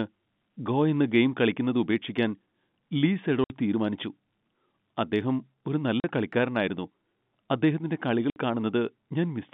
"Go" എന്ന game കളിക്കുന്നത് ഉപേക്ഷിക്കാൻ ലീ സെഡോൾ തീരുമാനിച്ചു. അദ്ദേഹം ഒരു നല്ല കളിക്കാരനായിരുന്നു, അദ്ദേഹത്തിന്റെ കളികൾ കാണുന്നത് ഞാൻ മിസ്